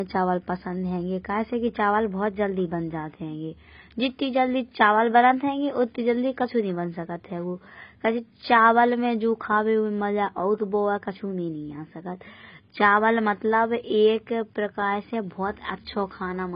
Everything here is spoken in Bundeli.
चावल पसंद हइंगे। कइसे चावल बहुत जल्दी बन जात हइंगे। जित्ते जल्दी चावल बनत हइंगे। उत्ते जल्दी कच्छु नहीं बन सकत हइंगो। कइसे चावल में जो खावे बे मजा आथ। वो अउर कच्छु मा नईं आ सकत। चावल मतलब एक प्रकार से बहुत अच्छा खाना